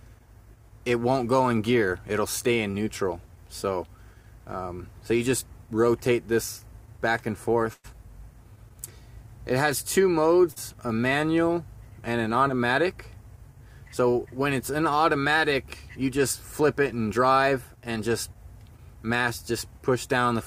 it won't go in gear. It'll stay in neutral. So, um, so you just rotate this back and forth. It has two modes, a manual and an automatic. So when it's an automatic, you just flip it and drive and just mass, just push down the